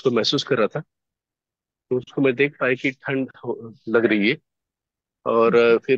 महसूस कर रहा था तो उसको मैं देख पाया कि ठंड लग रही है और हम्म। फिर